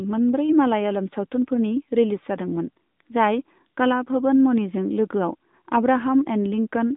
मोनब्रै मालयालम सावथुनफोर रिलिज जादोंमोन, जाय कलाभवन मणिजों लोगोआव आब्राहाम एण्ड लिंकन